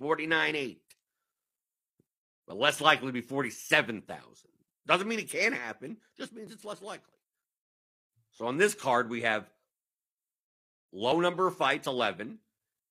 49 8, but less likely to be 47,000. Doesn't mean it can't happen, just means it's less likely. So on this card, we have low number of fights, 11,